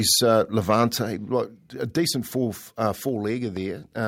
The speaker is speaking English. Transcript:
is uh, Levante, like a decent four uh, four legger there. Um,